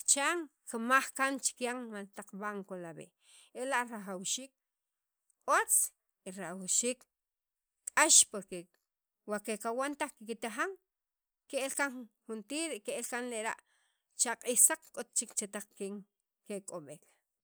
kichan kimaj kaan chikyan mal taq banco la b'e' ela' rajawxiik otz y rajawxiik k'ax porque wa kekawan taj kiktajan ke'l kaan juntir ke'el kan lera' chaq'iij saq k'ot chek chetaq keen kek'ob'eek.